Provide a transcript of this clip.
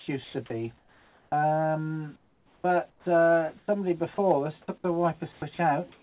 used to be. Um, but uh, somebody before us took the wiper switch out